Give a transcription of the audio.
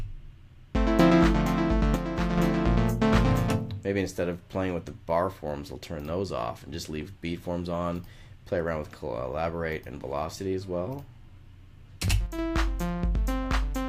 Maybe instead of playing with the bar forms, we'll turn those off and just leave beat forms on, play around with collaborate and velocity as well.